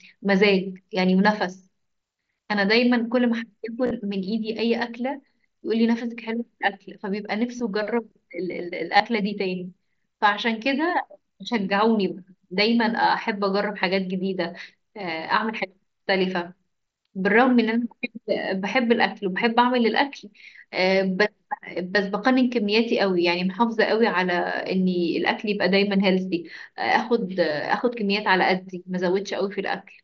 مزاج يعني ونفس انا دايما كل ما حد ياكل من ايدي اي اكله يقول لي نفسك حلو في الاكل فبيبقى نفسه يجرب ال- ال- الاكله دي تاني فعشان كده شجعوني بقى. دايما احب اجرب حاجات جديده آه، اعمل حاجات مختلفه بالرغم ان انا بحب, بحب الاكل وبحب اعمل الاكل آه، بس بس بقنن كمياتي قوي يعني محافظه قوي على اني الاكل يبقى دايما هيلثي اخد اخد كميات على قدي ما ازودش قوي في الاكل